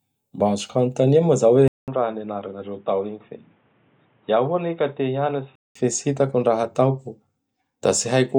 Mba azoko anontania moa zao hoe ino raha nianaranareo tao igny fe iao anie ka te hianatsy fe tsy hitako gny raha ataoko? Da tsy haiko